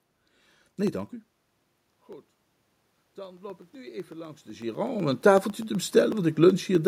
Nee, dank u. Goed. Dan loop ik nu even langs de Giron om een tafeltje te bestellen, want ik lunch hier